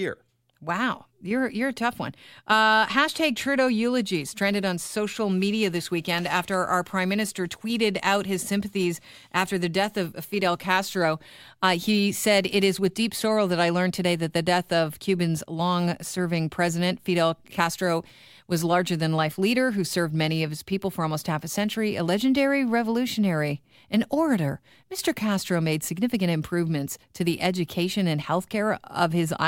year. Wow, you're you're a tough one. Uh, hashtag Trudeau eulogies trended on social media this weekend after our prime minister tweeted out his sympathies after the death of Fidel Castro. Uh, he said, "It is with deep sorrow that I learned today that the death of Cuban's long-serving president Fidel Castro." was larger than life leader who served many of his people for almost half a century, a legendary revolutionary, an orator. Mr. Castro made significant improvements to the education and healthcare of his